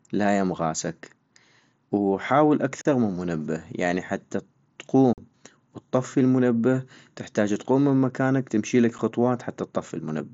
لا يم غاسك ، وحاول اكثغ من منبه ، يعني حتى اط- اتقوم واطفي المنبه تحتاج تقوم من مكانك وتمشيلك خطوات حتى اطفي المنبه